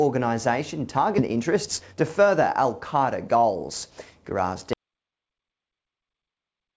organisation targets interests to further al Qaeda goals. Garaar's death leader